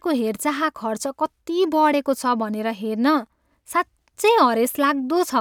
हेरचाह खर्च कति बढेको छ भनेर हेर्न साँच्चै हरेसलाग्दो छ।